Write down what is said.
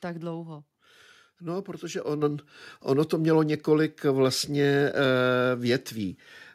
tak dlouho? No, protože on, ono to mělo několik vlastně eh, větví